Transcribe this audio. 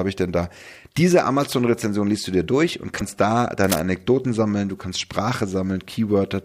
habe ich denn da. Diese Amazon-Rezension liest du dir durch und kannst da deine Anekdoten sammeln, du kannst Sprache sammeln, Keywörter